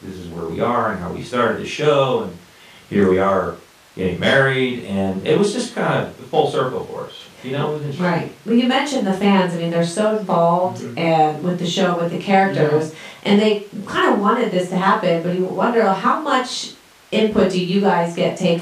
this is where we are and how we started the show, and here we are getting married, and it was just kind of full circle for us. You know, it was interesting. Right. Well, you mentioned the fans. I mean, they're so involved mm-hmm. and with the show, with the characters, yeah. and they kind of wanted this to happen, but you wonder how much input do you guys get take